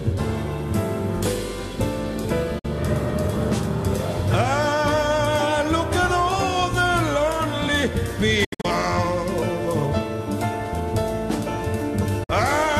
people.